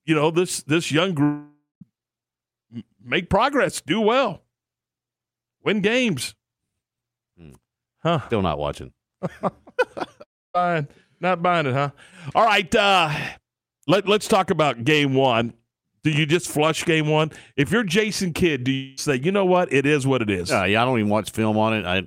You know this this young group make progress, do well, win games. Huh? Still not watching. buying. Not buying it, huh? All right. Uh, let, let's talk about game one. Do you just flush game one? If you're Jason Kidd, do say, you know what, it is what it is? Uh, yeah, I don't even watch film on it. I,